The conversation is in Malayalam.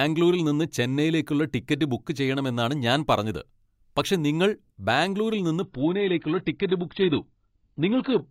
ബാംഗ്ലൂരിൽ നിന്ന് ചെന്നൈയിലേക്കുള്ള ടിക്കറ്റ് ബുക്ക് ചെയ്യണമെന്നാണ് ഞാൻ പറഞ്ഞത്, പക്ഷെ നിങ്ങൾ ബാംഗ്ലൂരിൽ നിന്ന് പൂനെയിലേക്കുള്ള ടിക്കറ്റ് ബുക്ക് ചെയ്തു. നിങ്ങൾക്ക്